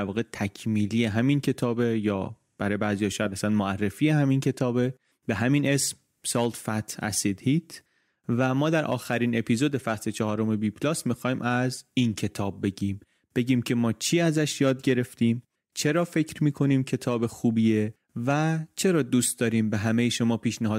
واقع تکمیلی همین کتابه یا برای بعضی شاید اصلا معرفی همین کتابه به همین اسم سالت فت اسید هیت و ما در آخرین اپیزود فصل چهارم بی پلاس میخوایم از این کتاب بگیم بگیم که ما چی ازش یاد گرفتیم چرا فکر میکنیم کتاب خوبیه و چرا دوست داریم به همه شما پیشنهاد